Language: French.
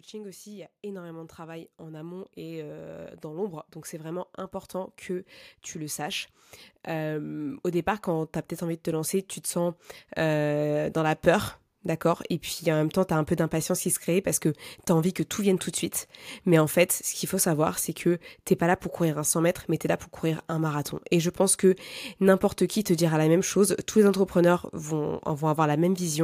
coachings aussi, il y a énormément de travail en amont et euh, dans l'ombre, donc c'est vraiment important que tu le saches. Euh, au départ, quand tu as peut-être envie de te lancer, tu te sens euh, dans la peur, D'accord Et puis en même temps, tu as un peu d'impatience qui se crée parce que tu as envie que tout vienne tout de suite. Mais en fait, ce qu'il faut savoir, c'est que t'es pas là pour courir un 100 mètres, mais tu es là pour courir un marathon. Et je pense que n'importe qui te dira la même chose. Tous les entrepreneurs vont, vont avoir la même vision